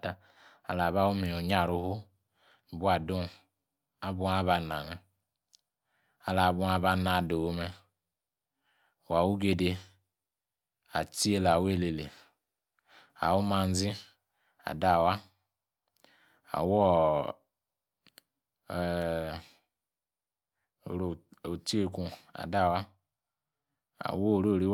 ta alaha ba wi manji onyarufu aba dun aba na me'. Alaban abana do me, waon atsi ela awa elele, wa igede ar wilmmanzi ada adawa, awoor le orio tsikun adawa. Awoh oroni